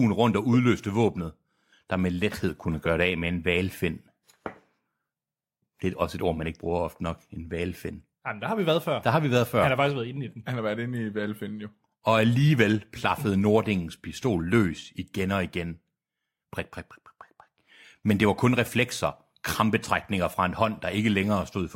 rundt og udløste våbnet, der med lethed kunne gøre det af med en valfind. Det er også et ord, man ikke bruger ofte nok, en valfind. Jamen, der har vi været før. Der har vi været før. Han har faktisk været inde i den. Han har været inde i valgfinden jo. Og alligevel plaffede Nordingens pistol løs igen og igen. Prik, prik, prik, prik, prik. Men det var kun reflekser, krampetrækninger fra en hånd, der ikke længere stod i